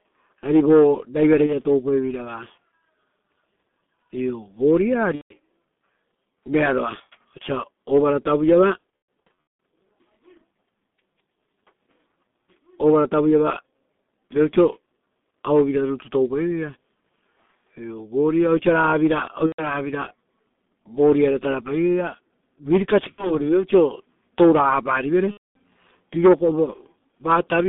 ari ovutavu oaia vearo vira vaia vorivoriuvere. Eva vakia oa vearopai ovaratavuiava. Viapau oisio aue vira rutu toupaiveira. Iu vakia oisio ragavira toupaiveira, viapau oisio touragaparivere. Eva vakia,